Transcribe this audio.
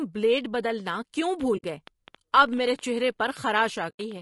Blade بدلنا کیوں بھول گئے؟ اب میرے چہرے پر خراش آ گئی ہے!